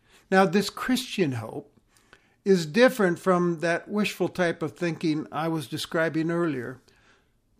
Now, this Christian hope is different from that wishful type of thinking I was describing earlier.